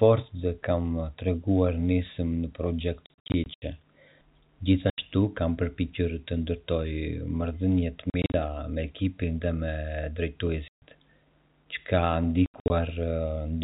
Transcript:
fort dhe kam treguar nismë në projekte kyçe. Gjithashtu kam përpiqur të ndërtoj marrëdhënie të mira me ekipin dhe me drejtuesit, që ka ndikuar